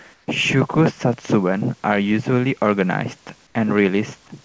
"Shukusatsuban" are usually organized and released